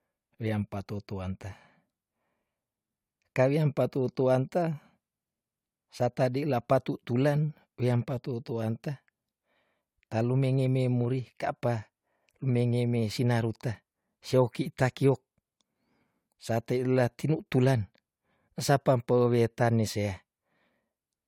weam pa tu tuanta kaweam pa tu tuanta satadi lapatu tulen weam pa tu tuanta talu mengeme muri kapa mengeme sinaru ta sioki takiok sateila tinutulan ensapa empe wetan nesea-